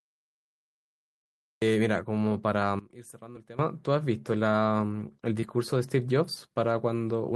eh, mira, como para mm, ir cerrando el tema, ¿tú has visto la, mm, el discurso de Steve Jobs para cuando